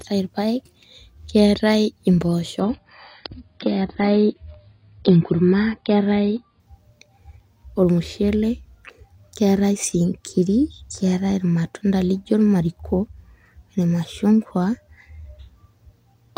keetai irpaek, keetai mpoosho keetai enkurma keetai ormushele keetai sii nkiri keetai irmatunda lijo irmariko irmashungwa